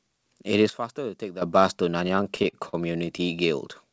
it is faster to take the bus to Nanyang Khek Community Guild